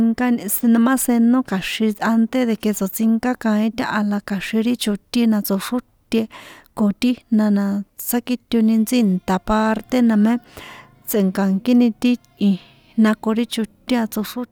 no má seno kja̱xin ante de que tsoṭsinka kaín taha la kja̱xin ri chontín na tsoxróte ko ti jna na tsákitoni ntsi nta parte na mé tse̱nkankíni ti ijna ko ri chootín a tsoxróte